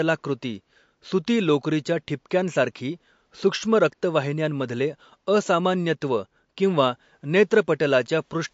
नेत्रपटलाकृती, सुती लोकरीच्या ठिपक्यांसारखी, सूक्ष्म रक्तवाहिन्यांमधले असामान्यत्व किंवा नेत्रपटलाच्या